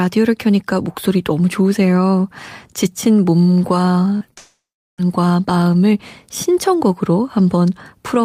라디오를 켜니까 목소리 너무 좋으세요. 지친 몸과 정신과 마음을 신청곡으로 한번